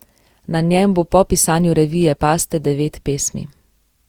Na njem bo po pisanju revije Paste devet pesmi.